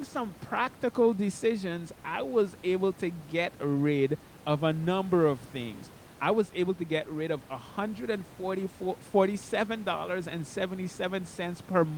some practical decisions, I was able to get rid of a number of things. I was able to get rid of $147.77 per